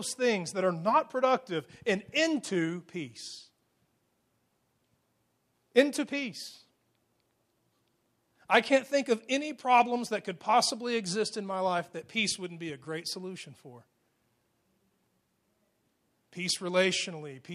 things that are not productive and into peace. Into peace. I can't think of any problems that could possibly exist in my life that peace wouldn't be a great solution for. Peace relationally, peace